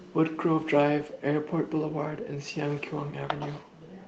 Woodgrove Drive Airport Boulevard and Siang Kuang Avenue